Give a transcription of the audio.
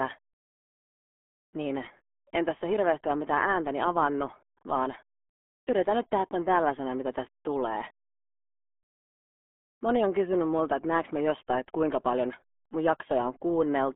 Niin en tässä hirveästi ole mitään ääntäni avannut, vaan yritän nyt tehdä tämän tällaisena, mitä tästä tulee. Moni on kysynyt multa, että näekö mä jostain, että kuinka paljon mun jaksoja on kuunneltu.